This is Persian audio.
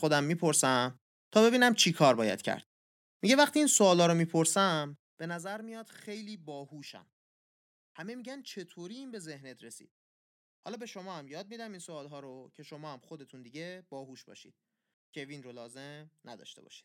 خودم میپرسم تا ببینم چی کار باید کرد میگه وقتی این سوالا رو میپرسم به نظر میاد خیلی باهوشم همه میگن چطوری این به ذهنت رسید حالا به شما هم یاد میدم این سوال ها رو که شما هم خودتون دیگه باهوش باشید کوین رو لازم نداشته باشید